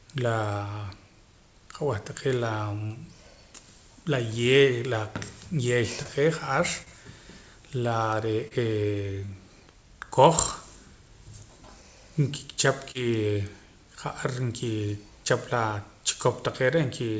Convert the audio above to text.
la qab'eh taqee' laa yeey taqee' ja'ar la koj nkichap ki ja'ar nkichap la chikop taqee' reh